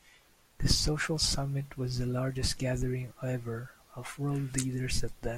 The Social Summit was the largest gathering ever of world leaders at that